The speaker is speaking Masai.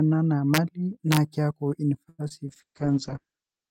ena nayamali na kiaku invasive cancer.